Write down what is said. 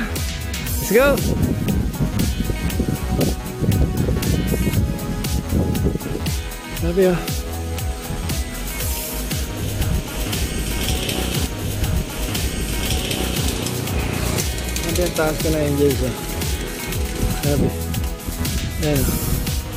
Let's go. Love you. Ah. Ayan, taas ko na yung Jays. Oh. Sabi. Ayan.